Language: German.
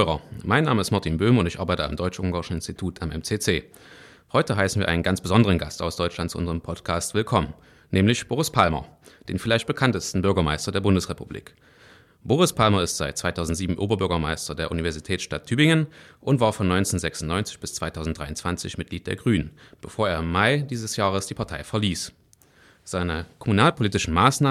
mein Name ist Martin Böhm und ich arbeite am Deutsch-Ungarischen Institut am MCC. Heute heißen wir einen ganz besonderen Gast aus Deutschland zu unserem Podcast willkommen, nämlich Boris Palmer, den vielleicht bekanntesten Bürgermeister der Bundesrepublik. Boris Palmer ist seit 2007 Oberbürgermeister der Universitätsstadt Tübingen und war von 1996 bis 2023 Mitglied der Grünen, bevor er im Mai dieses Jahres die Partei verließ. Seine kommunalpolitischen Maßnahmen